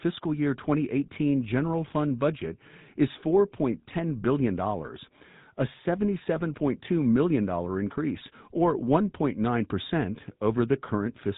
fiscal year 2018 general fund budget is $4.10 billion, a $77.2 million increase, or 1.9% over the current fiscal